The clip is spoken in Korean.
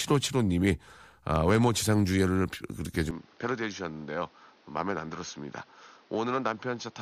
7호 7호 님이 아, 외모 지상주의를 그렇게 좀 패러디해 주셨는데요 마음에 안 들었습니다 오늘은 남편 차